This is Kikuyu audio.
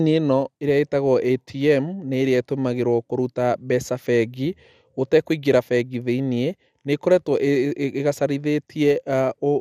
ĩno ĩrĩa ĩtagwo ATM nĩ ĩrĩa ĩtũmĩragwo kũruta mbeca bengi ũtekũingĩra bengi thĩiniĩ. Nĩ ĩkoretwo ĩgacarithĩtie